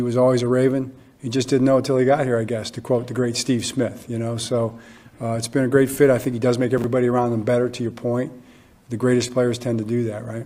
was always a Raven. He just didn't know until he got here, I guess, to quote the great Steve Smith, you know. So uh, it's been a great fit. I think he does make everybody around him better, to your point. The greatest players tend to do that, right?